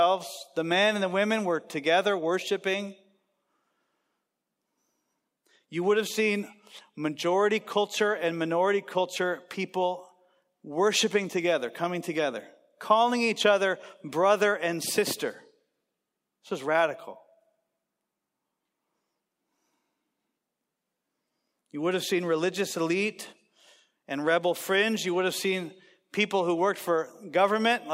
themselves. The men and the women were together worshiping. You would have seen majority culture and minority culture people worshiping together, coming together calling each other brother and sister. This is radical. You would have seen religious elite and rebel fringe. You would have seen people who worked for government,